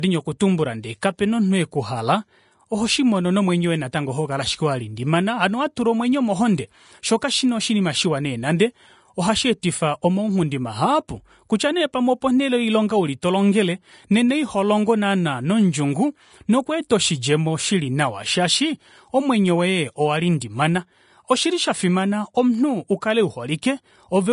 okutumbula kapena omunhu ekuhala ohoshimono nomwenyo woye natango ohau kukala ashike walindimana hano watula omwenyo mohonde shoo kashifi nee oshinima shiwa nande nande oha sheetifa omaunghundi mahaapu kutya nee pamwe oponele yoilonga ulipo tolongele nena iholongo naana nondjungu nokweeta oshindjemo shili nawa shaashi omwenyo woye owalindimana. Oshili shafimana omunhu ukale uholike ove